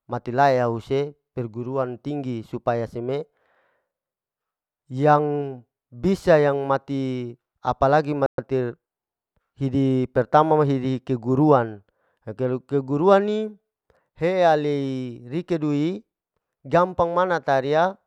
mate lay ya huse, perguruan tinggi supaya seme, yang bisa yang mati apalagi matir hidi pertama hidi keguruan hikeu keguruan ne he'e aley rikedui gampang manata riya,